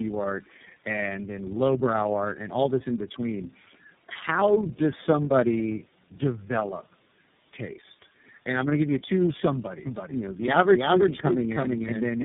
art and then lowbrow art and all this in between how does somebody develop taste and I'm going to give you two somebodies. You know, the average student coming in, and then